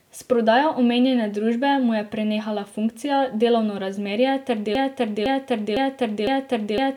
S prodajo omenjene družbe mu je prenehala funkcija, delovno razmerje ter